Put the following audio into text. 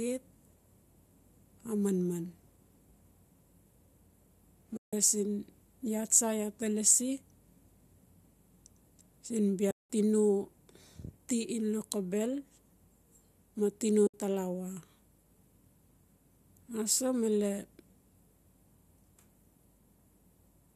amanman. Male siin iaa tsa iaa ta lasi siin bia tino ti in lokobel ma tino talawa aso male